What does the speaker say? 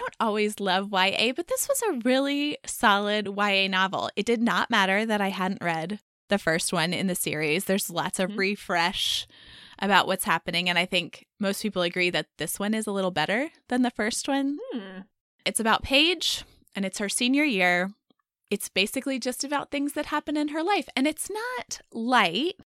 don't always love YA, but this was a really solid YA novel. It did not matter that I hadn't read the first one in the series. There's lots of mm-hmm. refresh about what's happening. And I think most people agree that this one is a little better than the first one. Mm. It's about Paige, and it's her senior year. It's basically just about things that happen in her life, and it's not light.